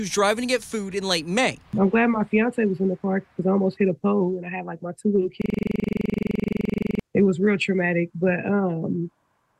was driving to get food in late May. I'm glad my fiance was in the car because I almost hit a pole and I had like my two little kids it was real traumatic. But um